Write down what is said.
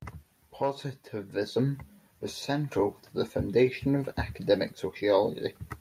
Positivism was central to the foundation of academic sociology.